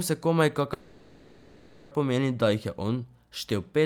sem komaj kaka pomeni, da jih je on štel